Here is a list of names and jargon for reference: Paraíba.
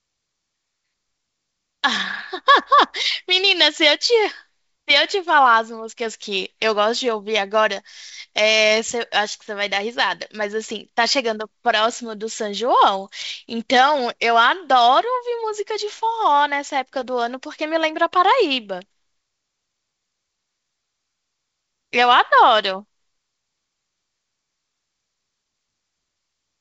Menina, se eu te, se eu te falar as músicas que eu gosto de ouvir agora, é, cê- acho que você vai dar risada. Mas assim, tá chegando próximo do São João. Então, eu adoro ouvir música de forró nessa época do ano, porque me lembra a Paraíba. Eu adoro.